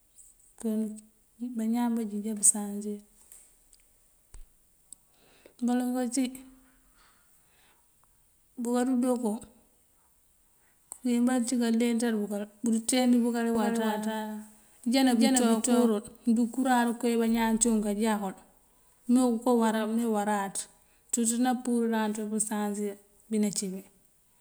Kon bañaan bajín já bësansir. Baloŋ kací buka rudoko këwín bací kaleenţar bukal bëdu teend bukal ibaţáa já nabí ţookoorul ndukuráar kowí bañaan cí wuŋ kajákul me uko wará me waráaţ ţul ţí napurir ţun pësansir bina cí bí.